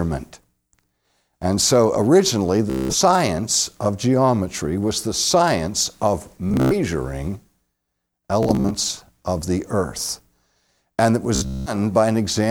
And so originally, the science of geometry was the science of measuring elements of the earth. And it was done by an